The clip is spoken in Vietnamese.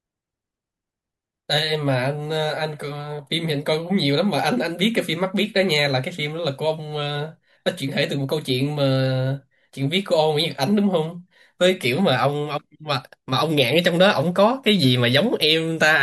Ê, mà anh ờ, anh có, phim hiện coi cũng nhiều lắm mà anh anh biết cái phim Mắt Biếc đó nha là cái phim đó là của ông ờ, nó chuyển thể từ một câu chuyện mà chuyện viết của ông Nguyễn Nhật Ánh đúng không? Với kiểu mà ông ông mà mà ông Ngạn ở trong đó ông có cái gì mà giống em ta